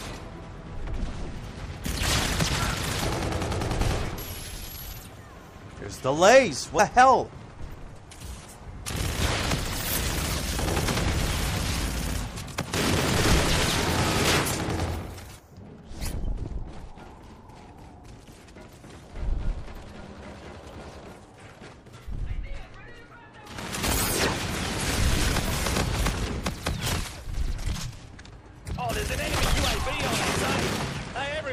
There's delays. What the hell?